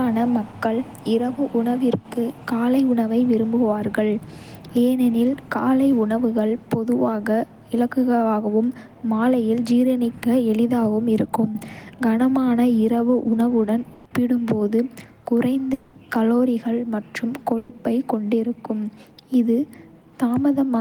மக்கள் இரவு உணவிற்கு காலை உணவை விரும்புவார்கள், ஏனெனில் காலை உணவுகள் பொதுவாக இலகுவாகவும், மாலையில் ஜீரணிக்க எளிதாகவும் இருக்கும். கனமான இரவு உணவுடன் ஒப்பிடும்போது குறைந்த கலோரிகள் மற்றும் கொழுப்பைக் கொண்டிருக்கும், இது தாமதமான